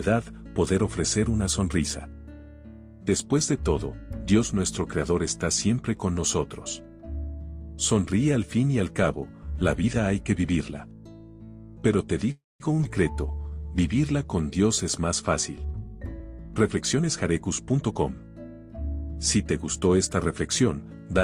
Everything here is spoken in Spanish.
soledad, poder ofrecer una sonrisa. Después de todo, Dios nuestro Creador está siempre con nosotros. Sonríe al fin y al cabo, la vida hay que vivirla. Pero te digo un secreto, vivirla con Dios es más fácil. Reflexionesjarecus.com Si te gustó esta reflexión, dale